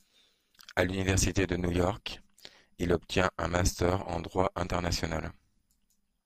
À l'université de New York, il obtient un master en droit international.